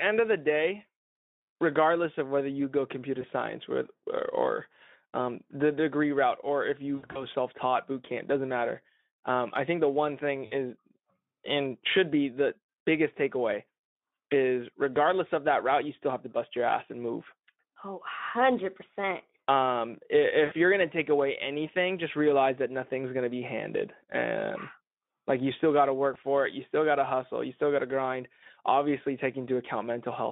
end of the day, regardless of whether you go computer science with or, or um, the degree route or if you go self-taught boot camp, doesn't matter. Um, I think the one thing is and should be the biggest takeaway is regardless of that route, you still have to bust your ass and move. Oh, 100%. Um, if you're going to take away anything, just realize that nothing's going to be handed. And ah, like you still got to work for it. You still got to hustle. You still got to grind. Obviously, taking into account mental health